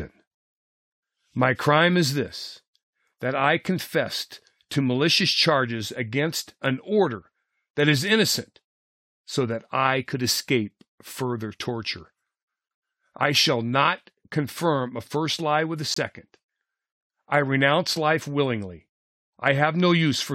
in. My crime is this that I confessed to malicious charges against an order that is innocent so that I could escape further torture I shall not confirm a first lie with a second. I renounce life willingly. I have no use for